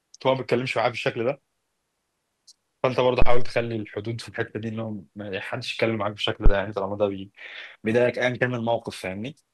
هو ما بيتكلمش معايا بالشكل ده فانت برضه حاول تخلي الحدود في الحته دي انهم ما حدش يتكلم معاك بالشكل ده يعني طالما ده بي- بيضايقك ايا كان من الموقف فاهمني